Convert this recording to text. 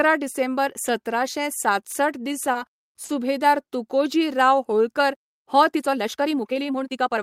डिसेंबर सतराशे सातसठ दिसा सुभेदार तुकोजी राव होळकर हो तिचो लश्करी मुखेली म्हूण तिका परवानगी दिली.